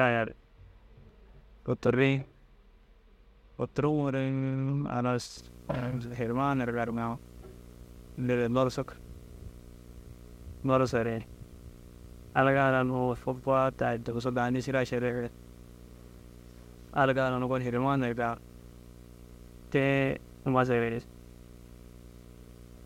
šai yaarig, foturii foturuŋore halas hirimaa nerigaa ru ŋoore ŋiriere norosig. Norosere aliga ara nuu kubba tai dugusu daa nîsira šerere aliga ara gonum hirima nerigaa tee masere